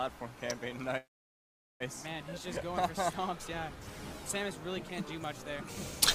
nice. Man, he's just going for stomps. Yeah, Samus really can't do much there.